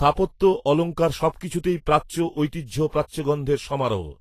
স্থাপত্য অলঙ্কার সব কিছুতেই, প্রাচ্য, ঐতিহ্য, প্রাচ্যগন্ধের সমারোহ